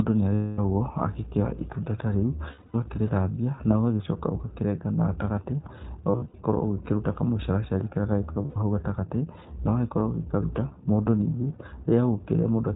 mũndũ nĩ agĩkoragwo agĩkĩoya itunda ta rĩu, ũgakĩrĩthambia na ũgagĩcoka ũgakĩrenga na gatagatĩ, ũgagĩkorwo ũgĩkĩruta kamũcaracari karĩa gagĩkoragwo hau gatagatĩ, na ũgagĩkorwo ũgĩkaruta. Mũndũ ningĩ rĩrĩa agũkĩrĩa mũndũ